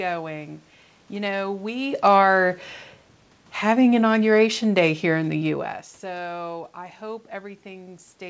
going? You know, we are having inauguration day here in the US, so I hope everything stays